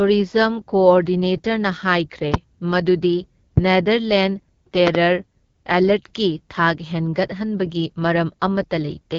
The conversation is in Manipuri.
ꯇꯦꯔꯣꯔꯤꯖꯝ ꯀꯣꯑꯣꯔꯗꯤꯅꯦꯇꯔꯅ ꯍꯥꯢꯈ꯭ꯔꯦ ꯃꯗꯨꯗꯤ ꯅꯦꯗꯔꯂꯦꯟꯗ ꯇꯦꯔꯔ ꯑꯦꯂꯔꯠꯀꯤ ꯊꯥꯛ ꯍꯦꯟꯒꯠꯍꯟꯕꯒꯤ ꯃꯔꯝ ꯑꯃꯇ ꯂꯩꯇꯦ꯫